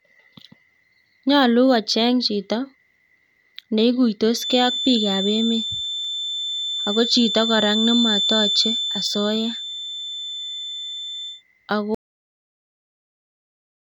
Nyolu kocheng chito neikuitoskee ak biik ab emet ako chito kora nemotoche asoya, ako